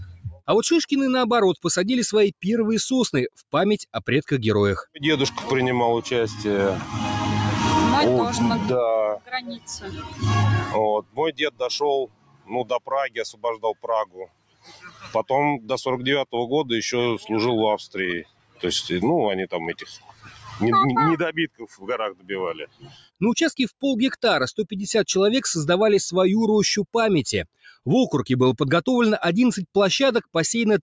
А вот Шишкины, наоборот, посадили свои первые сосны в память о предках-героях. Дедушка принимал участие. Мать вот, тоже на да. границе. Вот. Мой дед дошел ну, до Праги, освобождал Прагу. Потом до 49 -го года еще служил в Австрии. То есть, ну, они там этих недобитков в горах добивали. На участке в полгектара 150 человек создавали свою рощу памяти. В округе было подготовлено 11 площадок, посеяно